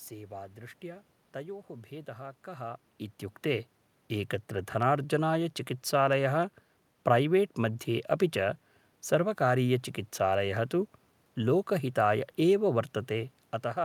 सेवादृष्ट्या तयोः भेदः कः इत्युक्ते एकत्र धनार्जनाय चिकित्सालयः प्रैवेट् मध्ये अपि च सर्वकारीयचिकित्सालयः तु लोकहिताय एव वर्तते अतः